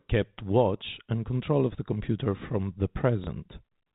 kept watch and control of the computer from the present.